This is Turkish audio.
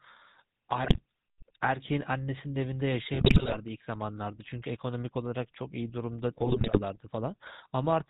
aile- erkeğin annesinin evinde yaşayabiliyorlardı ilk zamanlarda. Çünkü ekonomik olarak çok iyi durumda olmuyorlardı falan. Ama